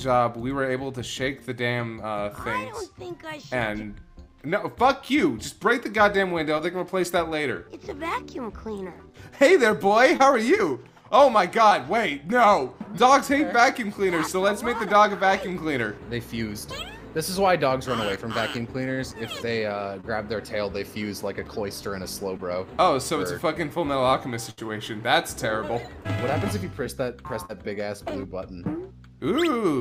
job, we were able to shake the damn uh, things. I don't think I should. And no, fuck you. Just break the goddamn window. They can replace that later. It's a vacuum cleaner. Hey there, boy. How are you? Oh my god, wait, no. Dogs hate vacuum cleaners, so let's make the dog a vacuum cleaner. They fused. This is why dogs run away from vacuum cleaners. If they uh, grab their tail, they fuse like a Cloyster and a Slowbro. Oh, so or... it's a fucking Full Metal Alchemist situation. That's terrible. What happens if you press that press that big ass blue button? Ooh.